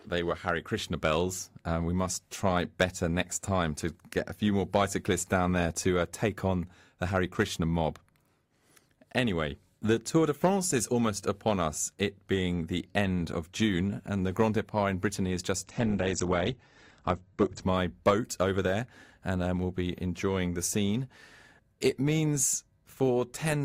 they were Hare Krishna bells. Uh, we must try better next time to get a few more bicyclists down there to uh, take on the Hare Krishna mob. Anyway, the Tour de France is almost upon us, it being the end of June, and the Grand Départ in Brittany is just 10 days away. I've booked my boat over there and um, we'll be enjoying the scene. It means for tens